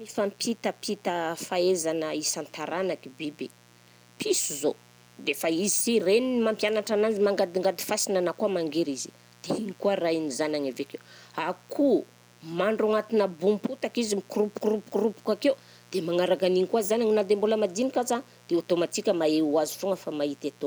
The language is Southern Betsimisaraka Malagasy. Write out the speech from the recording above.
Mifampitampita fahaizana isan-taranaky biby, piso zao de efa izy sy reniny mampianatra anazy mangadingady fasina na koa mangery izy dia igny koa arahin'ny zanany avy akeo, akoho mandro agnatinà bom-potaka izy mikorompokorompokorompoka akeo, de magnaraka an'igny koa zagnany na de mbola madinika aza de automatique mahay ho azy foagna fa mahita i